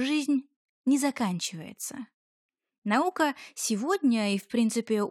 жизнь не заканчивается. Наука сегодня и, в принципе,